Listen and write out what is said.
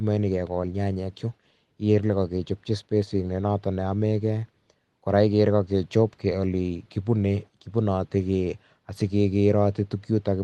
meche nyikegol nyanyek yu, igere kele kakichopchi spesit ne notok ne yamegei, kora ikere kakechop ole kibune, kibunoti um asikekeroti tugchutok